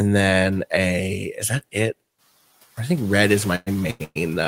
and then a is that it? I think red is my main